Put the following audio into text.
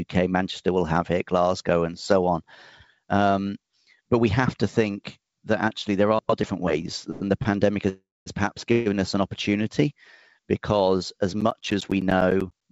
UK, Manchester will have it, Glasgow, and so on. Um, but we have to think that actually there are different ways, and the pandemic has perhaps given us an opportunity because as much as we know